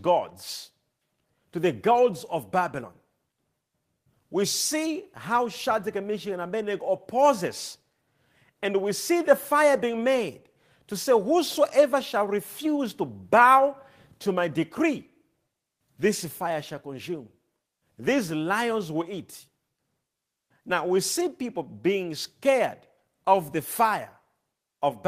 gods, to the gods of Babylon. We see how Shadrach, Meshach, and Abednego opposes, and we see the fire being made to say, Whosoever shall refuse to bow to my decree, this fire shall consume. These lions will eat. Now we see people being scared of the fire of